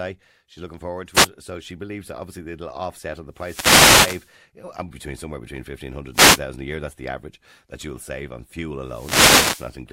She's looking forward to it. So she believes that obviously it'll offset on the price because she'll save you know, between somewhere between fifteen hundred and two thousand a year. That's the average that you'll save on fuel alone, and that's not